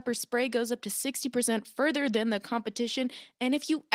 Spray goes up to 60% further than the competition, and if you